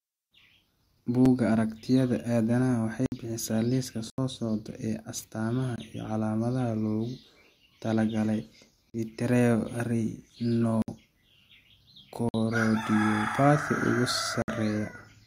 Bugga Aaragtiyaha Aadanaha waxay bixisaa liiska soo socda ee astamaha iyo calaamadaha loogu talagalay Vitreoretinochoroidopathy ugu sarreeya.